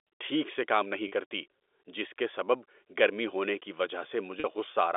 ٹھیک سے کام نہیں کرتی جس کے سبب گرمی ہونے کی وجہ سے مجھے غصہ آ